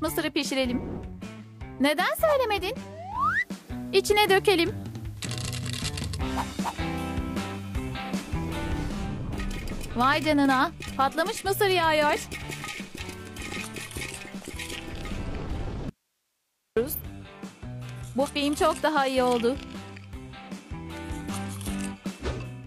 mısırı pişirelim. Neden söylemedin? İçine dökelim. Vay canına. Patlamış mısır yağıyor. Bu film çok daha iyi oldu.